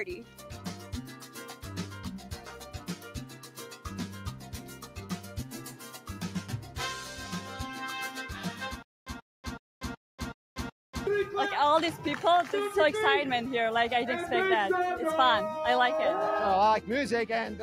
party. because like all these people, there's so excitement here. Like I didn't expect that. It's fun. I like it. So I like music, and